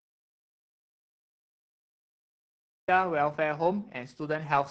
Acacia Welfare Home and Student Health